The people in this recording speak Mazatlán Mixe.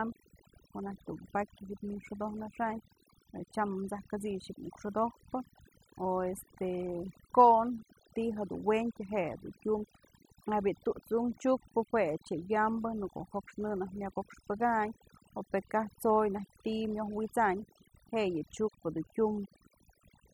ko'o najtyë dun pakya wi'in xodojnaxayn, tyam t'saj kat'six muk xodojpë o este ko'on, ti'i jedun wentyë je'e jedun tyumbë a bi'i tu'uts unkë chyukpë jue a'ax je'e wyambë në ko'o jokx në najk myaj jokx pëkanyë o pë kaj t'soy najtyë ti'i myoj wit'saynë, je'e yë chyukpë dun tyumbë.